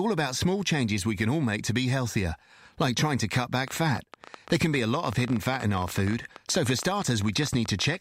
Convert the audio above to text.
all about small changes we can all make to be healthier, like trying to cut back fat. There can be a lot of hidden fat in our food, so for starters, we just need to check